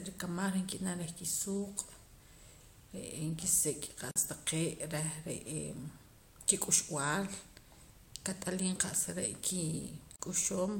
qa'sa taqee' reh re'ee kik'uxb'aal kat'aliim qa'sa re' kik'uxum